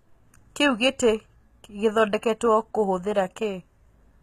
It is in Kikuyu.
kĩu ngĩti ngĩthondeketwo kũhuthira kĩĩ